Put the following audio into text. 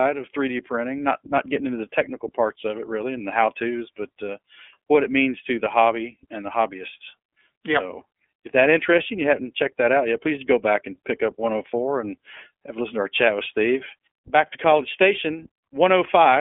of 3D printing, not not getting into the technical parts of it really and the how tos, but uh, what it means to the hobby and the hobbyist. Yep. So if that interests you and you haven't checked that out yet, please go back and pick up 104 and have a listen to our chat with Steve. Back to College Station, 105